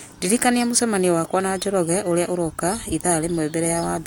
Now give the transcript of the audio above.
ndirikania mũcemanio wakwa na njoroge ũrĩa ũrooka ithaa rĩmwe mbere ya